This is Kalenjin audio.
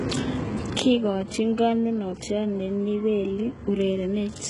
Kikochin konunot ne o neibeli ureryonotok